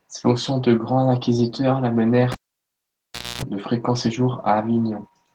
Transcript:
Ses fonctions de grand inquisiteur l'amenèrent de fréquents séjours à Avignon.